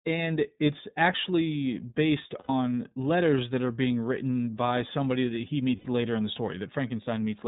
And it's actually based on letters that are being written by somebody that he meets later in the story, that Frankenstein meets